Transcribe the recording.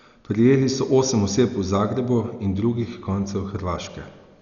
Prijeli so osem oseb v Zagrebu in drugih koncev Hrvaške.